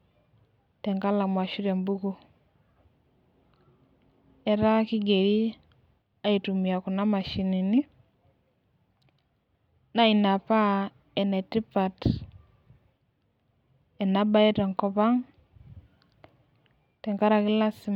tenkalamu ashu te bukui. etaa kigeri aitumia Kuna mashini, Naina paa ene tipat ena bae tenkop ang. tenkaraki lasima